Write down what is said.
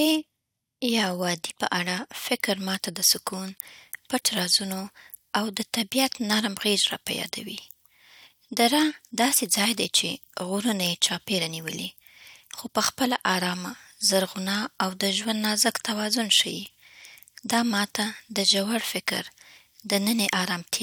يا وادي په اړه فکر ما ته د سکون، پټ رازونو، او د طبیعت نرم غېږ راپه یادوي. دره داسې ځای دی چې غرونه یې چاپېره نیولي، خو پخپله آرامه، زرغونه او د ژوند نازک توازن ښيي. دا ما ته د ژور فکر، دننۍ ارامتیا،